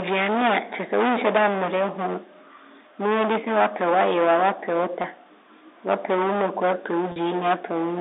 aduane a kyerɛ sɛ wonhyɛ da mmrɛ hoo. Noaadi sɛ woapɛ w’ayowaa, woapɛ wo ta, woapɛ wo mako apɛ wo gyeenee apɛ wo